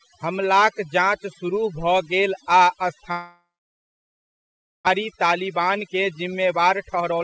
हमलाक जॉंच सुरुह भऽ गेल आ स्थानीय अधिकारी तालिबानकेँ जिम्मेवार ठहरओलनि।